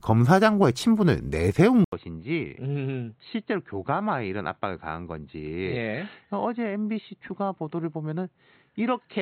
검사장과의 친분을 내세운 것인지 음. 실제로 교감하에 이런 압박을 가한 건지 예. 어제 MBC 추가 보도를 보면은 이렇게